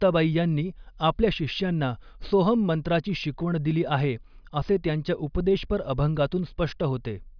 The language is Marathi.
मुक्ताबाई यांनी आपल्या शिष्यांना सोहम् मंत्राची शिकवण दिली आहे असे त्यांच्या उपदेशपर अभंगातून स्पष्ट होते.